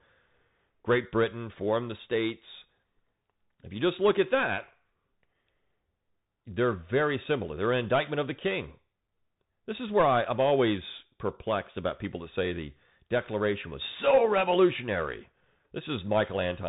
Great Britain, form the states. If you just look at that, they're very similar. They're an indictment of the king. This is where I, I'm always perplexed about people that say the Declaration was so revolutionary. This is Michael Anton